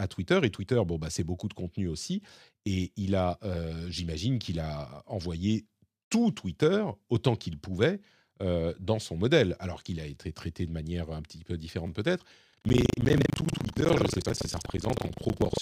à Twitter et Twitter bon bah c'est beaucoup de contenu aussi et il a j'imagine qu'il a envoyé tout Twitter autant qu'il pouvait euh, dans son modèle, alors qu'il a été traité de manière un petit peu différente peut-être. Mais même tout Twitter, je ne sais pas si ça représente en proportion